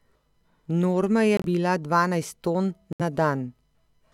Norma je bila dvanajst ton na dan.